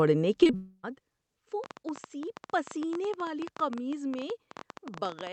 کے بعد وہ اسی پسینے والی قمیص میں بغیر